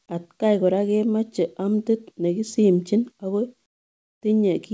Atakaan koraa komechee amdiit nekisimchiin ago tinyei